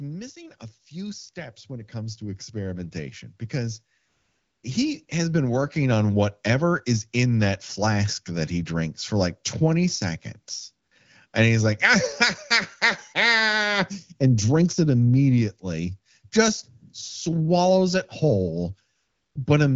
missing a few steps when it comes to experimentation because he has been working on whatever is in that flask that he drinks for like 20 seconds. And he's like, and drinks it immediately, just swallows it whole, but